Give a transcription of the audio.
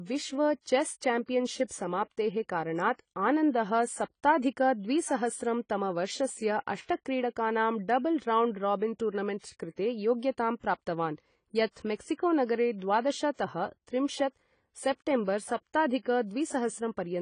विश्व chess championship समाप्तेः कारणात्, आनन्दः सप्ताधिक द्विसहस्रं तमवर्षस्य, अष्टक्रीडकानां डबल् रौण्ड् राबिन् टूर्नमेण्ट् कृते योग्यतां प्राप्तवान्, यत् मेक्सिकोनगरे द्वादश तः त्रिंशत् सेप्टेम्बर् सप्ताधिक द्विसहस्रं